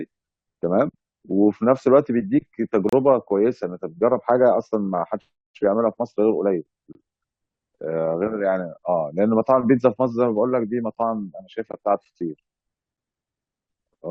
تمام وفي نفس الوقت بيديك تجربه كويسه ان انت بتجرب حاجه اصلا ما حدش بيعملها في مصر غير قليل آه غير يعني اه لان مطاعم البيتزا في مصر زي ما بقول لك دي مطاعم انا شايفها بتاعت فطير